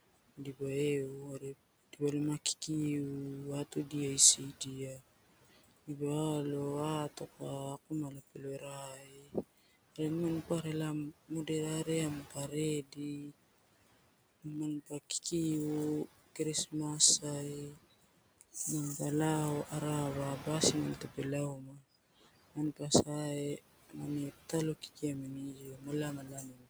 Dipa are dipalama kikiu atudia isidia, dipa atoka akoma peloria, are nimani papara ela moderaeea manpa redi, mapa kikiu. Krismasai manpa lao arawa, nalo tape auma, mampa sae, amani patalo ki amini malala pa nilo